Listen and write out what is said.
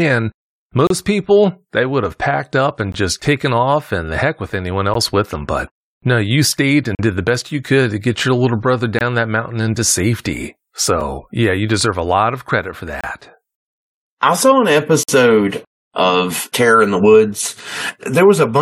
man most people, they would have packed up and just taken off and the heck with anyone else with them, but no, you stayed and did the best you could to get your little brother down that mountain into safety. So, yeah, you deserve a lot of credit for that. I saw an episode of Terror in the Woods. There was a